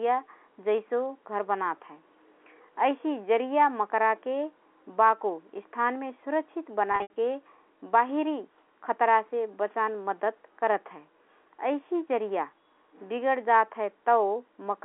जैसो घर बनात हए । ऐसि जरिया मकराके बाको स्थानमे सुरक्षित बनाएके बाहिरी खतरासे बचान मद्दत करत हए । ऐसि जरिया बिगडजात हएँ तओ